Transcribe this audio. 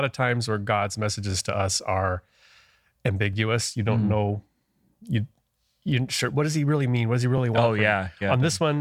of times where God's messages to us are ambiguous. You don't mm. know. You you sure what does he really mean? What does he really want? Oh yeah, yeah, On this one,